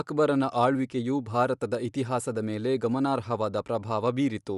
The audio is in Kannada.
ಅಕ್ಬರನ ಆಳ್ವಿಕೆಯು ಭಾರತೀಯ ಇತಿಹಾಸದ ಮೇಲೆ ಗಮನಾರ್ಹವಾದ ಪ್ರಭಾವ ಬೀರಿತು.